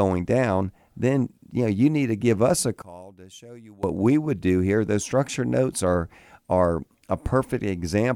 going down, then you know you need to give us a call to show you what we would do here. Those structured notes are are a perfect example